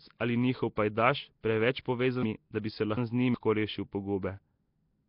ali njihov pajdaš, preveč povezan z njimi, da bi se lahko rešil pogube.